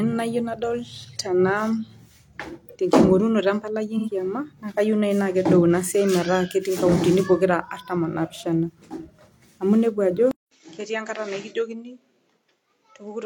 nayieu nanu nadol Tena tenkingorunoto empalai enkiama na kayieu naaji na kedou Ina siai metaa ketii inkauntini pokira artam onaapishana, amu inepu Ajo ketii enkata naa ekijokini tupuku